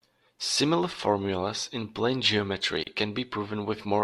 Similar formulas in plane geometry can be proven with more